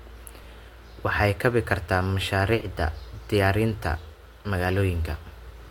Waxay kabi kartaa mashaariicda dhiraynta magaalooyinka.